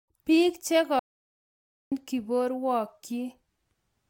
Biik che eng kokobkerwogyi